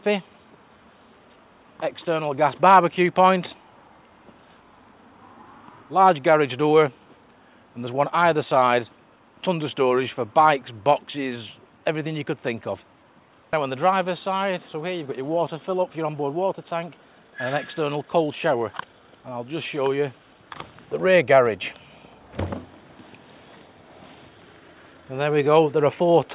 external gas barbecue point, large garage door, and there's one either side, tons of storage for bikes, boxes, everything you could think of. Now on the driver's side, so here you've got your water fill up for your onboard water tank and an external cold shower. And I'll just show you the rear garage. And there we go, there are four